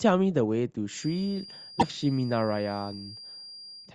tell me the way to Shree Lakshminarayanan